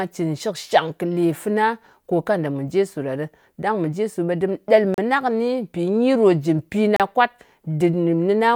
cɨn shɨkshàng kɨ̀ lè fana ko kanda mɨ jesu ɗa ɗɨ. Ɗang mɨ jesu ɓe dɨm ɗel mɨna kɨni. Mpì nyi ɗo jɨ mpi na kwat, dɨr nɨna